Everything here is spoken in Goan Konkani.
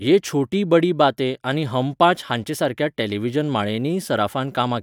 ये छोटी बडी बातें आनी हम पांच हांचेसारक्या टॅलिव्हिजन माळेंनीय सराफान कामां